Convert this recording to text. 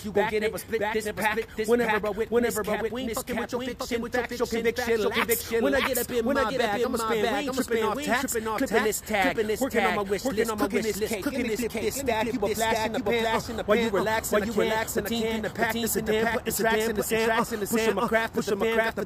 you gon' get it back, never split this pack. Whenever I witness cap, we ain't fucking with your fiction, facts, your conviction Lax When I get up in my bag, I'ma spend, we ain't tripping off tax, clipping this tag, working on my wish list, cooking this cake, let me flip this stack, you a flash in the pan, uh, while you relaxing, I can't, but team finna pack the sedan, putting tracks in the sand, uh, pushing my craft for